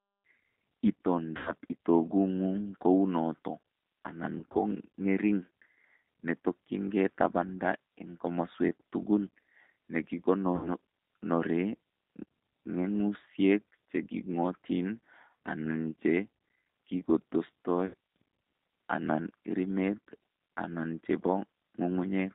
Itoondap itogung'ung' ko uu nooto anan ko ng'ering', ne tokyingei tabanda eng' komoswek tugul, ne ki kigonoree ngeguusyek che king'ootiin, anan che kitogostoi, anan irimeet anan che po ng'ung'unyek.